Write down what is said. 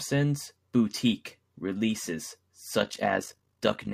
Thompson's boutique releases, such as Ducknapped!